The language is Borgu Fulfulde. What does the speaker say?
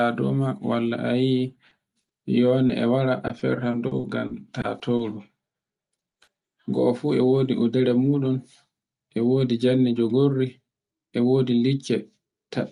dow ma walla a yi yone e wara a ferhan dow nganta towru. Goo fu e wodi wudere muɗum e wodi jonnde jogorre e wodi licce